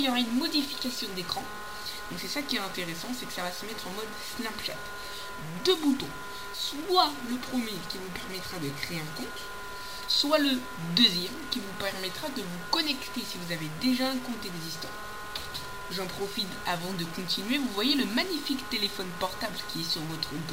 il y aura une modification d'écran. Donc c'est ça qui est intéressant, c'est que ça va se mettre en mode Snapchat deux boutons. Soit le premier qui vous permettra de créer un compte, soit le deuxième qui vous permettra de vous connecter si vous avez déjà un compte existant. J'en profite avant de continuer, vous voyez le magnifique téléphone portable qui est sur votre